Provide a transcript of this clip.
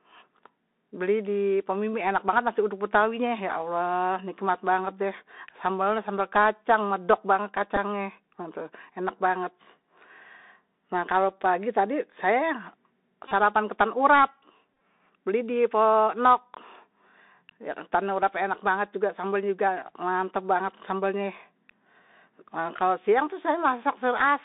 beli di pok mimi enak banget nasi uduk betawinye, ya allah nikmat banget deh sambal-sambal kacang, medok banget kacangnya enak banget kalo pagi tadi saya sarapan ketan urap beli di pok enok ketan urap enak banget, sambalnya juga mantep banget sambalnya kalo siang tuh saya masak sayur asem,